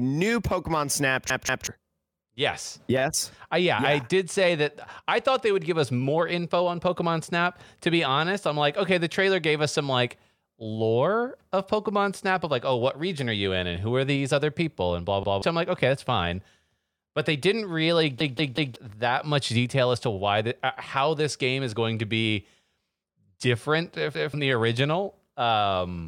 new Pokemon Snap trailer. Yes. Yes. Uh, yeah, yeah, I did say that I thought they would give us more info on Pokemon Snap. To be honest, I'm like, okay, the trailer gave us some like lore of Pokemon Snap of like, oh, what region are you in and who are these other people and blah blah. Which I'm like, okay, that's fine, but they didn't really give us that much detail as to why the, uh, how this game is going to be different from the original. Um,